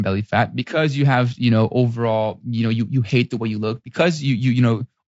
belly fat, because you have you know overall you know you you hate the way you look, because you you you know